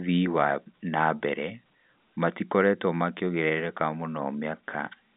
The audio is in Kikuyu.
ũthii wa na mbere matikoretwo makĩongerereka mũno mĩaka-inĩ